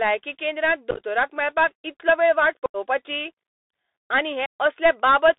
भलायकी केंद्रांत दोतोराक मेळपाक इतलो वेळ वाट पळोवपाची? आनी हे असले बाबत